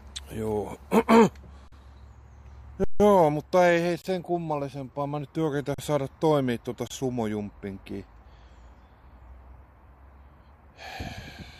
Joo. Joo, mutta ei, ei sen kummallisempaa. Mä nyt yritän saada toimii tuota sumojumppinkin.